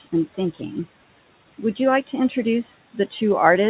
in thinking. Would you like to introduce the two artists